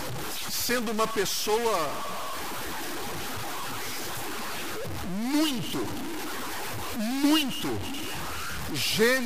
sendo uma pessoa muito, muito